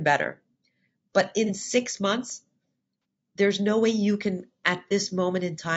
better. But in 6 months, there's no way you can at this moment in time